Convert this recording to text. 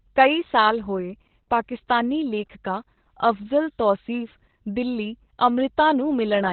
ਕਈ ਸਾਲ ਹੋਏ ਪਾਕਿਸਤਾਨੀ ਲੇਖਕਾ ਅਫ਼ਜ਼ਲ ਤੌਸੀਫ਼ ਦਿੱਲੀ ਅੰਮ੍ਰਿਤਾ ਨੂੰ ਮਿਲਣ